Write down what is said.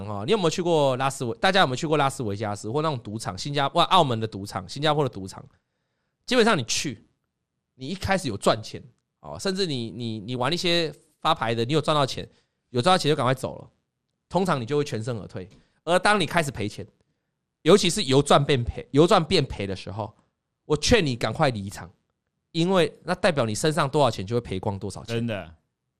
啊？你有没有去过拉斯维？大家有没有去过拉斯维加斯或那种赌场？新加坡、澳门的赌场，新加坡的赌场，基本上你去，你一开始有赚钱哦，甚至你你你玩一些发牌的，你有赚到钱，有赚到钱就赶快走了。通常你就会全身而退，而当你开始赔钱，尤其是由赚变赔、由赚变赔的时候，我劝你赶快离场，因为那代表你身上多少钱就会赔光多少钱。真的，